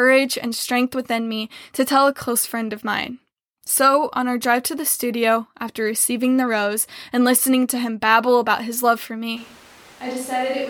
courage and strength within me to tell a close friend of mine. So, on our drive to the studio, after receiving the rose and listening to him babble about his love for me, I decided it